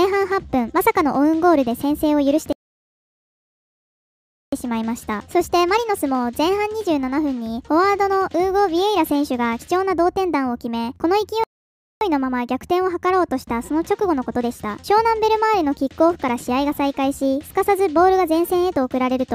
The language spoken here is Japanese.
半8分、まさかのオウンゴールルで先制を許してしまいましたそしてマリノスも前半27分にフォワードのウーゴ・ビエイラ選手が貴重な同点弾を決めこの勢いのまま逆転を図ろうとしたその直後のことでした湘南ベルマーレのキックオフから試合が再開しすかさずボールが前線へと送られる